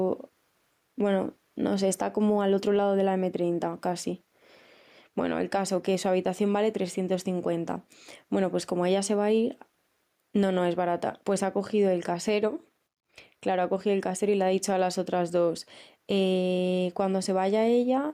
bueno, no sé, está como al otro lado de la m treinta casi. Bueno, el caso que su habitación vale trescientos cincuenta Bueno, pues como ella se va a ir, no, no es barata. Pues ha cogido el casero Claro, ha cogido el casero y le ha dicho a las otras dos, "Eh, cuando se vaya ella,